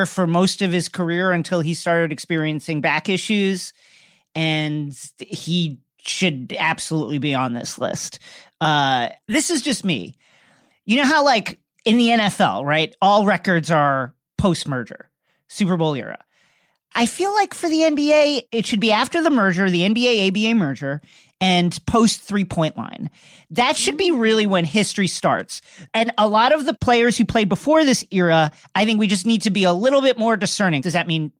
for most of his career until he started experiencing back issues. And he should absolutely be on this list. Uh, this is just me. You know how, like, in the NFL, right? All records are post merger, Super Bowl era. I feel like for the NBA, it should be after the merger, the NBA ABA merger and post three point line. That should be really when history starts. And a lot of the players who played before this era, I think we just need to be a little bit more discerning. Does that mean